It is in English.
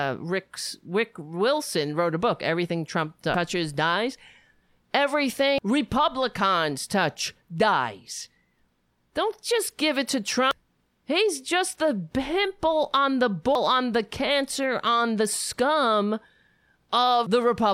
uh, Rick's, Rick Wilson wrote a book. Everything Trump t- touches dies. Everything Republicans touch dies. Don't just give it to Trump. He's just the pimple on the boil, on the cancer, on the scum of the